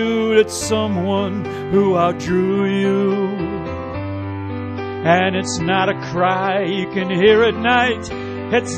shoot at someone who outdrew you. And it's not a cry you can hear at night. It's